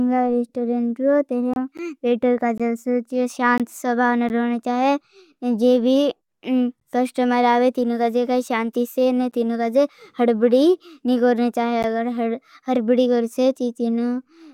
महिंगा रिस्टोरेंड होते हैं। पेटल का जल सुत्यों शान्त सभान रोने चाहें। जयभी कॉस्टमर आवे। तीनों काजे काई शान्ती से न तीनों काजे हरबडी नी करने चाहें। अगर हरबडी करसें तीनों